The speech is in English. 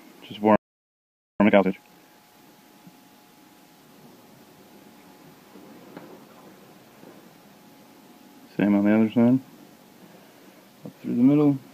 Just warming a cow's edge. Up through the middle.